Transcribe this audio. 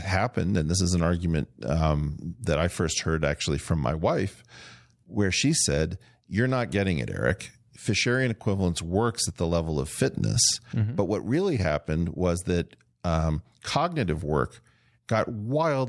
happened and this is an argument um, that i first heard actually from my wife where she said you're not getting it eric Fisherian equivalence works at the level of fitness. Mm-hmm. But what really happened was that um, cognitive work got wildly